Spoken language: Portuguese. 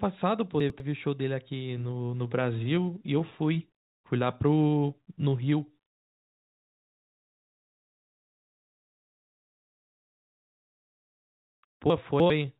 passado, pô, teve o show dele aqui no, no Brasil e eu fui, fui lá pro no Rio. Pô, foi,